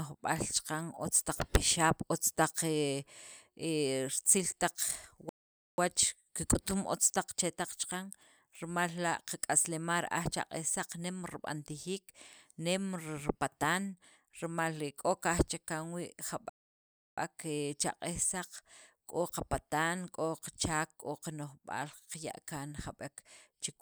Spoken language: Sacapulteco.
no'jb'aal chaqan otz taq pixaab' otz taq ritzil taq wach kik'utum otz taq chetaq chaqan rimal la' qak'aslemaal ra'aj chaq'ij saq nem rib'antajiik nem ripatan rimal k'o kajchakan wii' jab'ek cha q'iij saq k'o qatan k'o qachaak k'o qano'jb'aal qaya' kaan